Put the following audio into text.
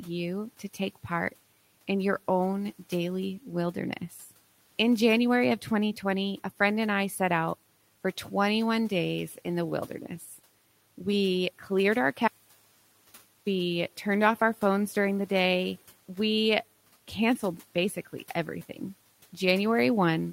you to take part in your own daily wilderness. In January of 2020, a friend and I set out for 21 days in the wilderness. We cleared our we turned off our phones during the day, we canceled basically everything January 1